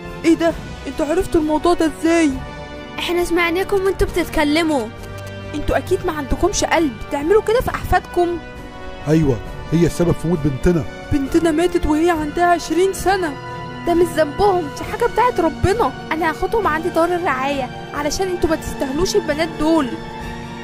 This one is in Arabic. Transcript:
ايه ده انتوا عرفتوا الموضوع ده ازاي احنا سمعناكم وانتوا بتتكلموا انتوا اكيد ما عندكمش قلب تعملوا كده في احفادكم ايوه هي السبب في موت بنتنا بنتنا ماتت وهي عندها عشرين سنة ده مش ذنبهم دي حاجة بتاعت ربنا أنا هاخدهم عندي دار الرعاية علشان انتوا ما تستاهلوش البنات دول